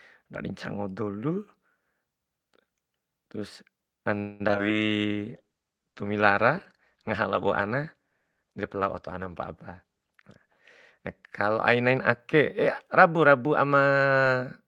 ndadi ncango dolu terus kan ndawi tumi lara, ngaha labo ana, ngaha labo ana edep lao oto ana lao mpa'a ba. kalo ai nai ake, rabu rabu ama